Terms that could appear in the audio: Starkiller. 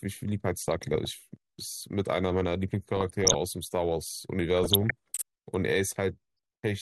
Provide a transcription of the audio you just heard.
ich liebe halt Starkiller. Ich ist mit einer meiner Lieblingscharaktere aus dem Star Wars-Universum. Und er ist halt technisch